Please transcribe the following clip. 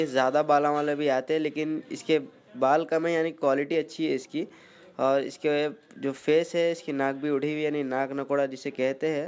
ज़्यादा बाला वाले भी आते हैं लेकिन इसके बाल कम है यानी क्वालिटी अच्छी है इसकी और इसके जो फेस है इसकी नाक भी उड़ी हुई यानी नाक नकोड़ा जिसे कहते हैं